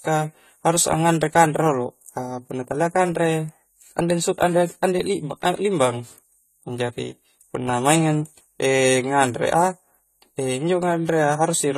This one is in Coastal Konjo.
ka-harus a nganre kanre rolo kaa punna talia kanre, andai ansu anda-anda i limbang, jari punna mainga nganre a, injo nganrea harus i